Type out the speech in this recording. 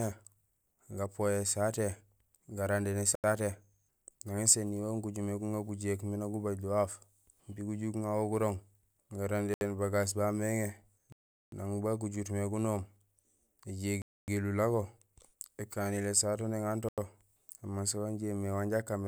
gapooy ésaté, garandéén ésaté, nang éséniil wan ujumé uŋaar gujéék imbi nak gubay do waaf, imbi uju guŋawo gurooŋ, garandéén bagaas baméŋé nang ban gujuut mé gunoom, gujégiil ulago, ékaniil ésaté néŋanto, amansa wawé injé imimé wanja